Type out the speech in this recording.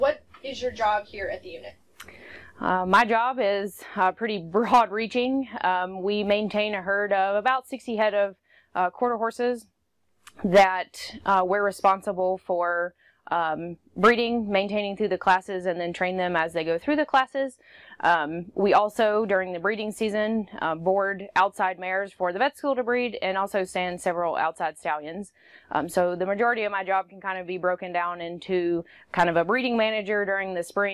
what is your job here at the unit? Uh, my job is uh, pretty broad reaching. Um, we maintain a herd of about 60 head of uh, quarter horses, that uh, we're responsible for um, breeding, maintaining through the classes, and then train them as they go through the classes. Um, we also, during the breeding season, uh, board outside mares for the vet school to breed and also stand several outside stallions. Um, so the majority of my job can kind of be broken down into kind of a breeding manager during the spring